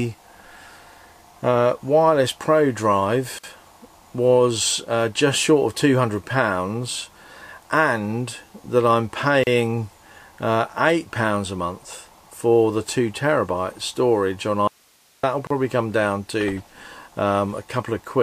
uh, wireless Pro Drive was uh, just short of two hundred pounds, and that I'm paying uh, eight pounds a month for the two terabyte storage on That'll probably come down to um, a couple of